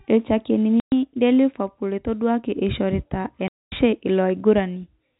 Lchakenini le Liverpool etoduaki eshorita enashe ilo aigurani.